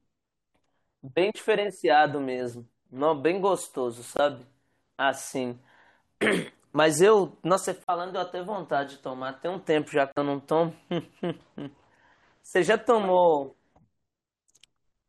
Bem diferenciado mesmo. Nó, bem gostoso, sabe? Assim. Mas eu, nossa, você falando, deu até vontade de tomar. Tem um tempo já que eu não tomo. Você já tomou.